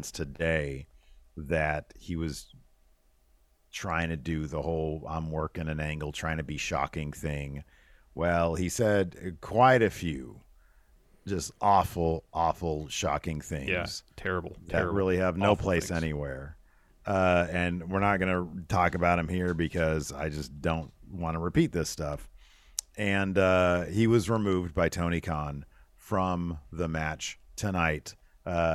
today, that he was trying to do the whole "I'm working an angle, trying to be shocking" thing. Well, he said quite a few, just awful, awful, shocking things. Yeah, terrible. That terrible, really have no place things. anywhere. Uh, and we're not going to talk about him here because I just don't want to repeat this stuff and uh, he was removed by Tony Khan from the match tonight. Uh,